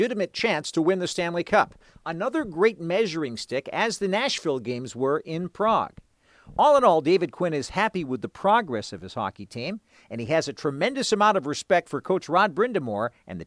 legitimate chance to win the Stanley Cup. Another great measuring stick, as the Nashville games were in Prague. All in all, David Quinn is happy with the progress of his hockey team, and he has a tremendous amount of respect for Coach Rod Brind'Amour and the